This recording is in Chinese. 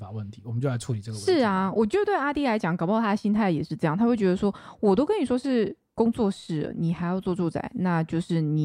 法问题，我们就来处理这个问题。是啊，我觉得对阿弟来讲，搞不好他的心态也是这样，他会觉得说，我都跟你说是工作室，你还要做住宅，那就是你